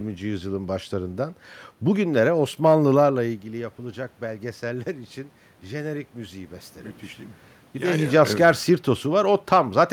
yüzyılın başlarından bugünlere Osmanlılarla ilgili yapılacak belgeseller için jenerik müziği bestelenmiş. Bir yani, de Hicazkar evet. Sirtosu var. O tam zaten